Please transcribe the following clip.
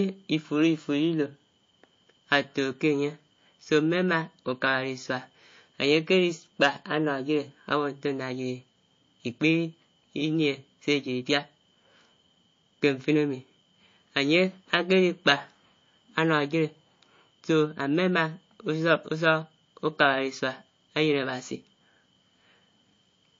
Ifurè Idò átòhò k’ènyè so mmè mà ukàbáresuá ányè kè di kpà ánnò yidè ábò ntóm nà ayid ikpi niè sè áyid Idiá kè mfin ámi. ányè ákè dukpà áno yidè so ámi mmèmd usóró usóró ukàbàñsuá áyèn ábási.